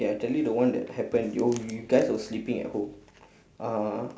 okay I tell you the one that happened oh you you you guys were sleeping at home uh